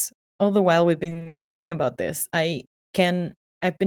all the while we've been about this, I can, I've been